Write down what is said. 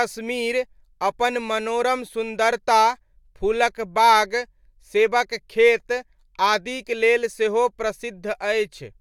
कश्मीर अपन मनोरम सुन्दरता, फूलक बाग, सेबक खेत आदिक लेल सेहो प्रसिद्ध अछि।